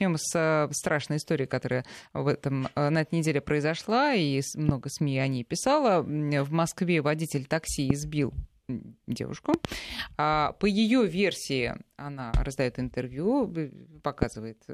с э, страшной истории, которая в этом, э, на этой неделе произошла, и много СМИ о ней писала. В Москве водитель такси избил девушку. А по ее версии она раздает интервью, показывает,